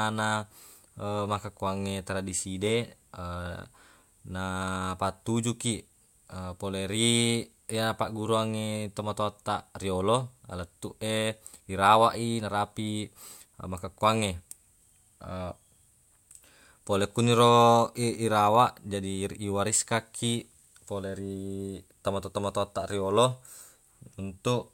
gunana makkukuangnge tradiside na pattuju kiq pole ri ya pagguruangnge tomatowattaq riyolo alettuq e irawaq i narapi makkukuangnge. Pole kuniro i- irawaq jadi iwariskakkiq pole ri tomatowa-tomatowattaq riyolo untuq